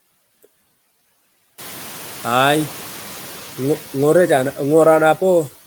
hay ngori ngorecha ongoron napoo